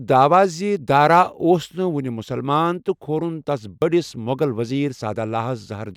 دعاوا زِ دارا اوس نہٕ وو٘نہِ مٗسلمان تہٕ كھورٗن تس بڈِس مٗغل وزیر سعادٗلاہس زہر